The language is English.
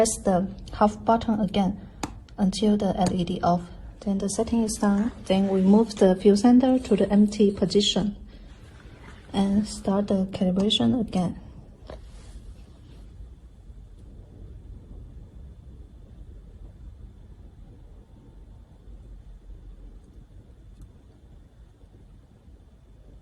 the half button again until the LED off. Then the setting is done. Then we move the fuel sender to the empty position and start the calibration again.